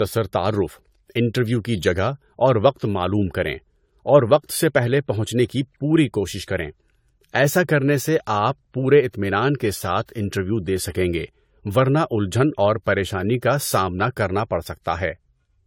تعارف، انٹرویو کی جگہ اور وقت معلوم کریں اور وقت سے پہلے پہنچنے کی پوری کوشش کریں۔ ایسا کرنے سے آپ پورے اطمینان کے ساتھ انٹرویو دے سکیں گے، ورنہ الجھن اور پریشانی کا سامنا کرنا پڑ سکتا ہے۔